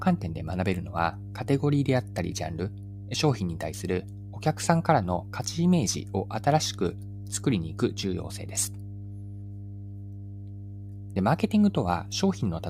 観点で学べるのは、カテゴリーであったりジャンル、商品に対するお客さんからの価値イメージを新しく作りに行く重要性です。で、マーケティングとは商品の